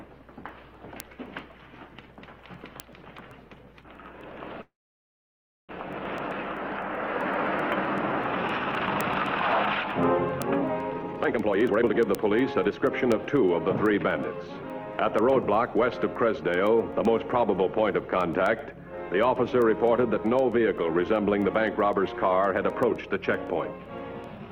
Bank employees were able to give the police a description of two of the three bandits. At the roadblock west of Crestdale, the most probable point of contact, the officer reported that no vehicle resembling the bank robber's car had approached the checkpoint.